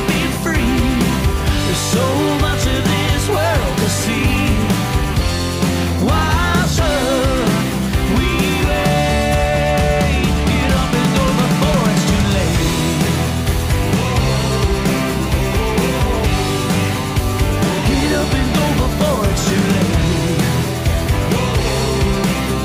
Oh.